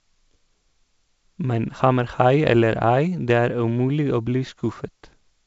Men hammerhai eller ei - det er umulig å bli skuffet.